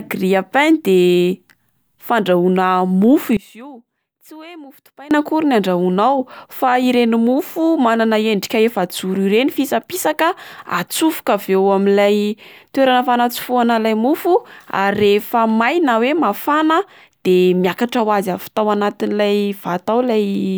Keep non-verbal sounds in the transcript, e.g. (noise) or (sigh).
grille-pain de (hesitation) fandrahoana mofo izy io, tsy hoe mofo dopaina akory no andrahona ao fa ireny mofo manana endrika efa-joro ireny fisapisaka atsofoka avy eo amin'ilay toerana fanatsofohana ilay mofo, ary rehefa may na oe mafana de miakatra hoazy avy tao anatin'ilay vata ao ilay